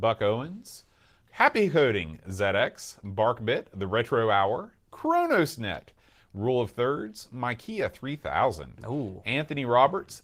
Buck Owens, Happy Coding, ZX, Barkbit, The Retro Hour, Kronosnet, Rule of Thirds, Mikea 3000, Ooh. Anthony Roberts,